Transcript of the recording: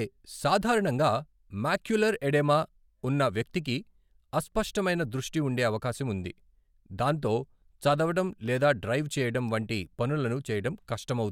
సాధారణంగా macular oedema ఉన్న వ్యక్తికి అస్పష్టమైన దృష్టి ఉండే అవకాశం ఉంది, దాంతో చదవడం లేదా డ్రైవ్ చేయడం వంటి పనులను చేయడం కష్టమవుతుంది.